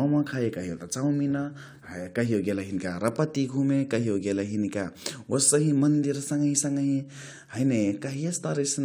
म:मा खाय गेलही कहियो त चाउमिन । कहियो त गेलही हिनिका रपती घुमे कहियो त गेलही हिनिका ओसही मन्दिर सङअही सङअही । हैने कहियासे तोहरा एस्नक